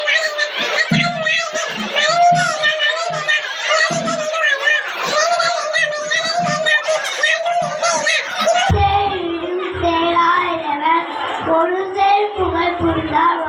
கொள்வான் என்பன் லட்சால் துராயினி மறுமிதே நாம் மனிதேதான் நிரபித்தே நீடு வாழ்வார் இருசேர் இருசேராயிரவர் பொருசேர் புகழ் புரிந்தார்